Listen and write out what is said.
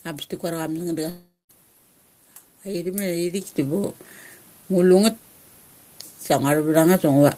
Ambes ti kuar ia thames ngeth dacha Ithi ma ithik da uba ngu lungeth sa nguathu vth sangua thu vth ngeth sang. Sanggua thu ngeth sa ngu va.